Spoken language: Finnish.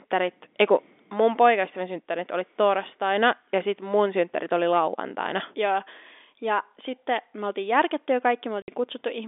synttärit, eiku, kun mun poikaystävän synttärit oli torstaina ja sitten mun synttärit oli lauantaina. Joo. Ja sitten me oltiin järketty jo kaikki, me oltiin kutsuttu